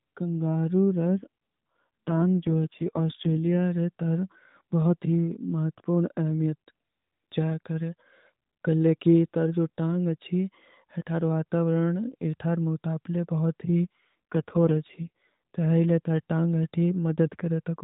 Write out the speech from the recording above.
କଂଗାରୂର ଟାଂଗ ଜୋ ଆଶ୍ଟ୍ରେଲିଯା ରେ ତର ବହୁତ ହୀ ମହତ୍ପୂନ ଏହମିଯତ ଚାଯ କରେଂ। କଲେ କୀ ତର ଜୋ ଟାଂଗ ଅଚ୍ଛୀ ହୈ ଥାର ଵାତଵରଣ ଇଥାର ମୁଥାପଲେ ବହୁତ ହୀ କଠୋର ଅଚ୍ଛୀ। ତର ହେଲେ ତର ଟାଂଗ ଅଚ୍ଛୀ ମଦଦ କରେଂ